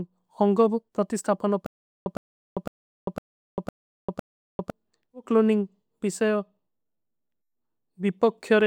ହଂଗଵ ପ୍ରତିସ୍ଥାପନ ମାନନମା କ୍ଲୋଣିଂଗ ପିସେଯ। ଵିପକ୍ଯର